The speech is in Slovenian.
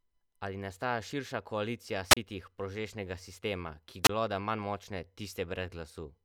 Ali nastaja širša koalicija sitih požrešnega sistema, ki gloda manj močne, tiste brez glasu?